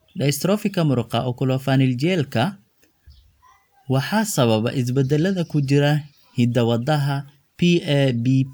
Dystrophyka muruqa oculopharyngealka(OPMD) waxaa sababa isbeddellada ku jira hidda-wadaha PABPN1.